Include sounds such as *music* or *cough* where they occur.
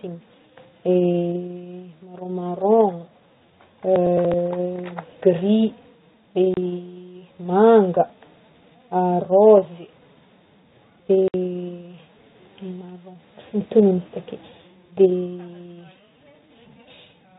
*hesitation* marron marrogny, *hesitation* gris, *hesitation* manga, a rose, e *hesitation* mavo efa voatognogny take de. *hesitation*